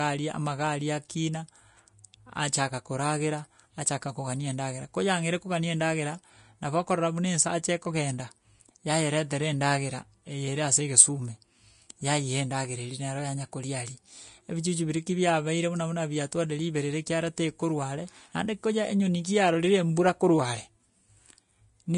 aria amaga aria akina, achaka koragera, achaka kogania endagera. Koyang'eire kogania endagera, nabo okorora buna ensacha ekogenda yaeretera endagera, eye ere ase egesume, yayea endagera eri nero yanya koria aria, ebichuchu biria ki biabeire buna buna biatwarire riberera ekiagera tekorwa are naende konya enyoni giarorire embura korwa are, nigo